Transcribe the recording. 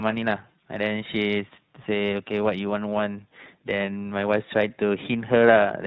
money uh and then she say okay what you want one then my wife try to hint her lah